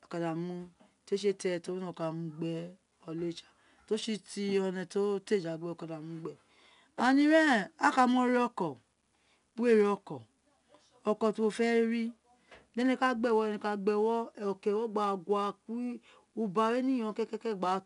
aka da mu ti ee tsi tere nino a ka mu gbere oleja tro tsi toro aka da mu gbe ira eren a ka ri oko di uwodi a si ri oke oko tiwo fe ri di ene ka gba ewo ene ka gbi ewogba guwa ku uli keren fo owa mi gba ko uli iyemi gbe ko ulu eja we awe ta ame ta kuro ren aka da mu ti ee tsi tere nino a ka mu gbere oleja tro tsi toro aka da mu gbe irq eren aka ri oko diuwo di a si rioko oko ti wo fe ri di ene ka gba ewo ka gbi ewo gba guwa ku lu uba ni yon keeke wa